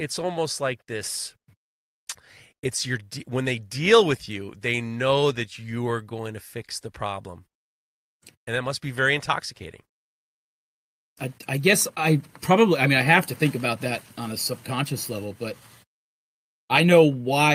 it's almost like this it's your when they deal with you, they know that you are going to fix the problem. And that must be very intoxicating. I, I guess I probably, I mean, I have to think about that on a subconscious level, but I know why